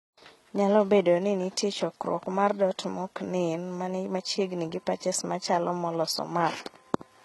Nyalo bedo ni nitie chokruok mar dot moknen mani machiegni gi patches machalo moloso map